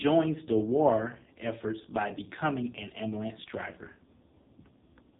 joins the war effort by becoming an ambulance driver.